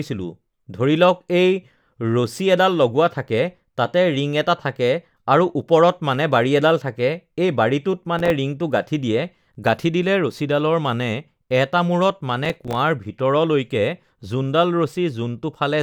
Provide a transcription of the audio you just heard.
তুলিছিলোঁ, ধৰি লওঁক এই ৰছী এডাল লগোৱা থাকে, তাতে ৰিং এটা থাকে আৰু, ওপৰত মানে বাৰী এডাল থাকে, এই বাৰীটোত মানে ৰিংটো গাঠি দিয়ে, গাঠি দিলে ৰছীডালৰ মানে এটা মূৰত মানে কুৱাৰ ভিতৰলৈকে যোনডাল ৰছী যোনটো ফাল